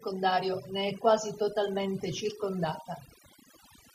circondario, ne è quasi totalmente circondata.